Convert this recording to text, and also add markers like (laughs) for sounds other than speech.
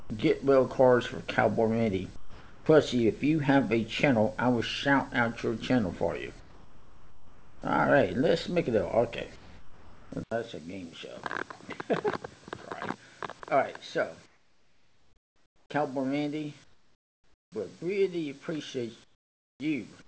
get well cards for Cowboy Mandy. Plus, if you have a channel, I will shout out your channel for you. All right, let's make it up. Okay. Well, that's a game show. (laughs) All right, so Cowboy Mandy would really appreciate you, (clears throat)